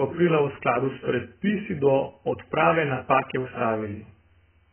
aprila v skladu s predpisi do odprave napake ustavili.